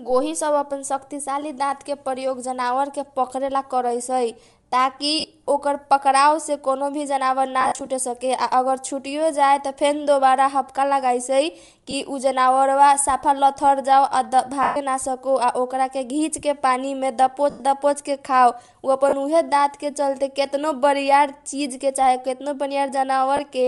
गोही सब अपन शक्तिशाली दातके प्रयोगसे जनावरके पकरेला करैसै ताकी ओकरा पकराउसे कौनौभी जनावर न छुटे सके आ अगर छुटीयो जाए त फेन दोबारा हपका लगाइसै कि उ जनावरवा सफा लथर जाए आ भागे नसको आ ओकनीके पानीमे दबोच दबोच के खाव उ अपन उहे दातके चलते केतनो बरियार चिजके चाहे केतनो बरियार जनावर के